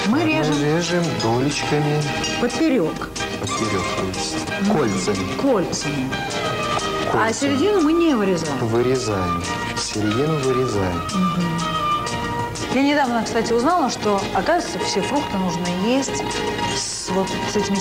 Мы режем. Мы режем долечками. Поперек. Поперек, Кольцами. Кольцами. А середину мы не вырезаем? Вырезаем. Середину вырезаем. Угу. Я недавно, кстати, узнала, что, оказывается, все фрукты нужно есть с, вот, с этими